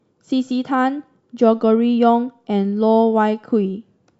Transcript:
C C Tan Gregory Yong and Loh Wai Kiew